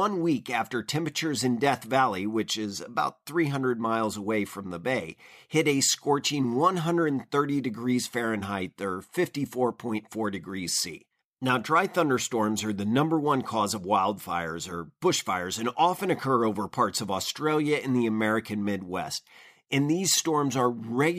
week after temperatures in Death Valley, which is about 300 miles away from the Bay, hit a scorching 130 degrees Fahrenheit or 54.4 degrees C. Now, dry thunderstorms are the number one cause of wildfires or bushfires and often occur over parts of Australia and the American Midwest. And these storms are